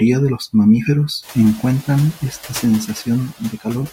de los mamíferos encuentran esta sensación de calor